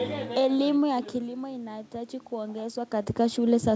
Elimu ya kilimo inahitaji kuongezwa katika shule za